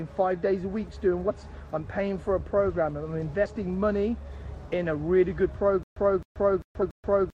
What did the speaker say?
five days a week doing weights. I'm paying for a program. I'm investing money in a really good program.